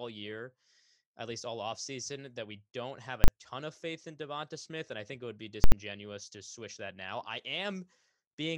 year, at least all offseason, that we don't have a ton of faith in DeVonta Smith, and I think it would be disingenuous to switch that now. I am being